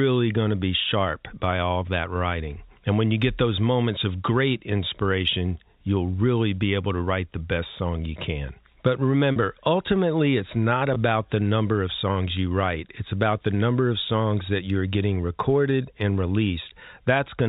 really going to be sharp by all of that writing. And when you get those moments of great inspiration, you'll really be able to write the best song you can. But remember, ultimately, it's not about the number of songs you write. It's about the number of songs that you're getting recorded and released. That's going